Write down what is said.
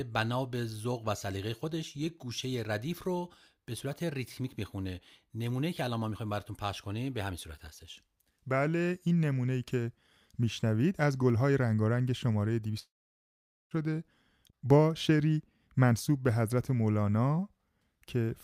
بنا به ذوق و سلیقه خودش یک گوشه ردیف رو به صورت ریتمیک میخونه نمونه که الان ما میخوایم براتون پخش کنیم به همین صورت هستش بله این نمونه ای که میشنوید از گلهای رنگارنگ شماره 204 شده با شری منصوب به حضرت مولانا که